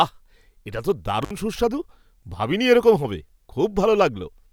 বাহ! এটা তো দারুণ সুস্বাদু, ভাবিনি এরকম হবে। খুব ভালো লাগলো।